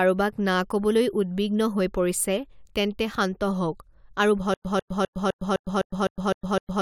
কাৰোবাক না ক'বলৈ উদ্বিগ্ন হৈ পৰিছে, তেন্তে শান্ত হওক আৰু